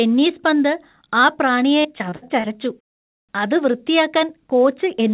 tennis പന്ത് ആ പ്രാണിയെ ചതച്ചരച്ചു, അത് വൃത്തിയാക്കാൻ കോച്ച്